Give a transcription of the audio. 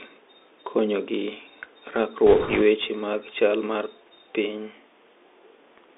konyogi rakruok gi weche mag chal mar piny.